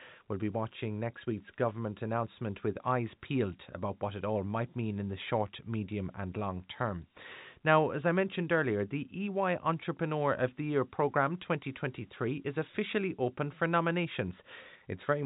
will be watching next week's government announcement with eyes peeled about what it all might mean in the short, medium, and long term. Now, as I mentioned earlier, the EY Entrepreneur of the Year programme 2023 is officially open for nominations. It's very